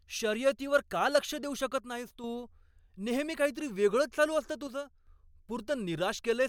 शर्यतीवर का लक्ष देऊ शकत नाहीस तू? नेहमी काहीतरी वेगळंच चालू असतं तुझं. पुरतं निराश केलंयस